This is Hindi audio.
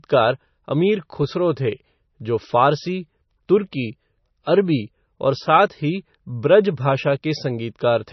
अमीर खुसरो थे, जो फ़ारसी, तुर्की, अरबी और साथ ही ब्रज भाषा के संगीतकार